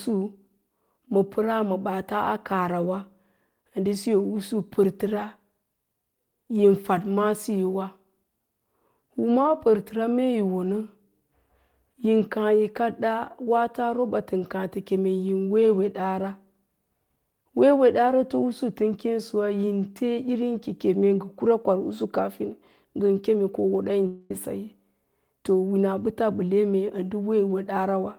ma pəraa ma ɓaata a kaarawa ndə siyo usu pərtəra yin fad maasiyowa, kuma a pərtəra me yi wona, yin káá yi kəɗɗa, waats roba tən káátə keme, yin wee weɗaara. Wee weɗaarato'usu tən kéesəwa yin tee irinke, ngən kura'usu ngən kem ko woɗa yin teesaye, too winaa mbəta mbən le me ndə wee weɗanrawa.